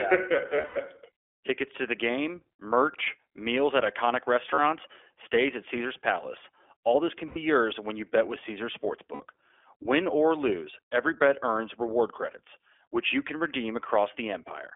yeah. tickets to the game, merch, meals at iconic restaurants, stays at Caesars Palace. All this can yours when you bet with Caesars Sportsbook. Win or lose, every bet earns reward credits, which you can redeem across the empire.